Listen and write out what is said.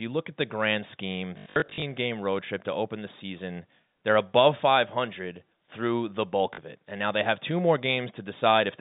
you look at the grand scheme, thirteen game road trip to open the season, they're above five hundred through the bulk of it. And now they have two more games to decide if